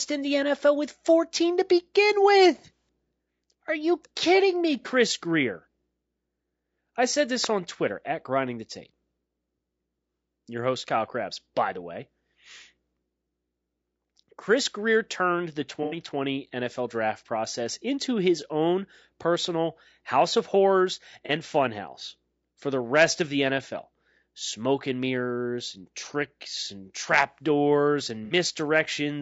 in the NFL with 14 to begin with. Are you kidding me, Chris Grier? I said this on Twitter at Grinding the Tape. Your host, Kyle Crabbs, by the way. Chris Grier turned the 2020 NFL draft process into his own personal house of horrors and funhouse for the rest of the NFL. Smoke and mirrors, and tricks, and trapdoors, and misdirections,